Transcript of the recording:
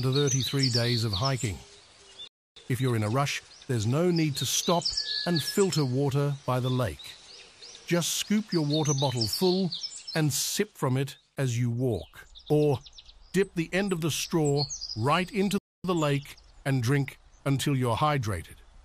days of hiking. If you're in a rush, there's no need to stop and filter water by the lake. Just scoop your water bottle full and sip from it as you walk, or dip the end of the straw right into the lake and drink until you're hydrated.